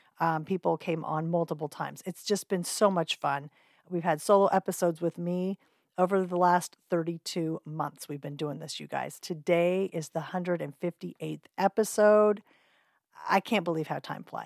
um, people came on multiple times. It's just been so much fun. We've had solo episodes with me over the last 32 months. We've been doing this, you guys. Today is the 158th episode. I can't believe how time